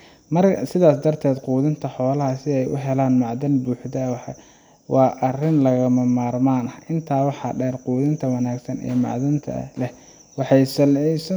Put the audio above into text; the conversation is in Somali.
Sidaa darteed, quudinta xoolaha si ay u helaan macdan buuxda waa arrin lagama maarmaan ah. Intaa waxaa dheer, quudinta wanaagsan ee macdanta leh waxay saameyn